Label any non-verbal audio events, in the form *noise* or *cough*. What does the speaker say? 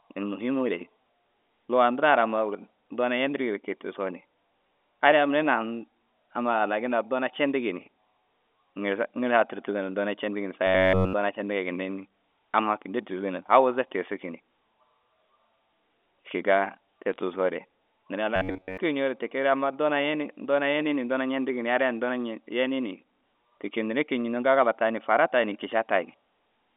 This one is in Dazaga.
ini muhimuure lugaa ndiraa ru amma ôwel doona yendirigire kee tigisoo ni ariyaa mura na aŋ amma alaginaa doona cendigi ni. Ŋirsa ŋirsaa tûrtugo na doona cendigi ni, saga erdoo na doona cendiga ginna înni? Ammaa kînila tigisigi ni hawaza tigisigi ni. Ti kegaa te tigisoore neere halagin tirki daa ncoore tike ru amma doona yeni doona yenii ni doona ncentigi ni ariyaa na *hesitation* yenii ni. Ti kee neere ke- i nciŋa gagala tayi ni fara tayi ni kiša tayi ni.